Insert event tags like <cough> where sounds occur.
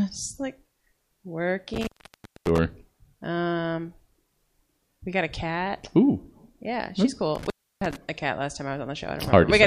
<sighs> Just like working. Sure. Um, we got a cat. Ooh. Yeah, she's cool. a cat last time I was on the show. I don't remember. Hard to we got